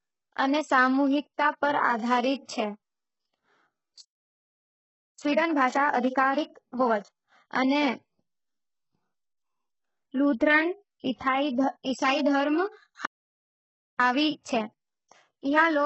अने सामूहिकता पर आधारित छे। स्वीडिश भाषा आधिकारिक होवे, अने लूथरन ईसाई धर्म हावी छे। इहाँ लोग